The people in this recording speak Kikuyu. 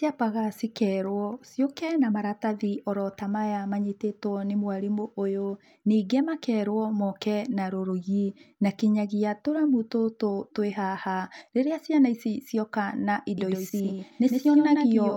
ciambaga cikerwo ciũke na maratathi oro ota maya manyitĩtwo nĩ mwarimũ ũyũ. Ningĩ makerwo moke na rũrigi, na nginyagia tũramu tũtũ twĩ haha. Rĩrĩa ciana ici cioka na indo ici, nĩ cionagio